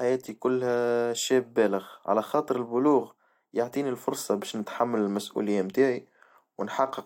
حياتي كلها شاب بالغ، على خاطر البلوغ يعطيني الفرصة باش نتحمل المسؤولية نتاعي ونحقق